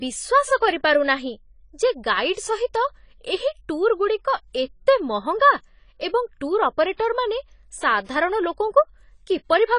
ବିଶ୍ୱାସ କରିପାରୁ ନାହିଁ ଯେ ଗାଇଡ୍ ସହିତ ଏହି ଟୁର୍‌ଗୁଡ଼ିକ ଏତେ ମହଙ୍ଗା ଏବଂ ଟୁର୍ ଅପରେଟର୍‌ମାନେ ସାଧାରଣ ଲୋକଙ୍କୁ କିପରି